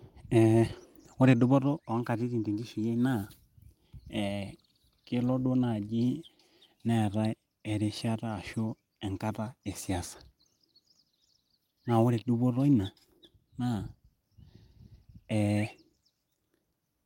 Eeh ore dupoto oonkatitin nikitii naa eeh kelo duo naaji neetai erishata ashuu enkata e siasa nee ore dupoto eina naa eee,